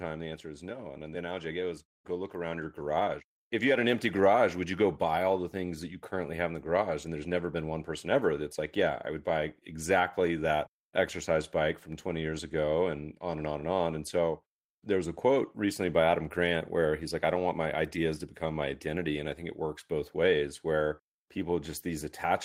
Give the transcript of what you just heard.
the time the answer is no and then the analogy i gave was go look around your garage if you had an empty garage would you go buy all the things that you currently have in the garage and there's never been one person ever that's like yeah i would buy exactly that exercise bike from 20 years ago and on and on and on and so there was a quote recently by adam grant where he's like i don't want my ideas to become my identity and i think it works both ways where people just these attachments